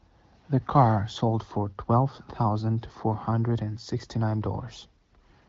The car sold for twelve thousand four hundred and sixty nine dollars.